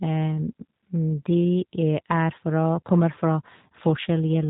De er fra kommer fra forskjellige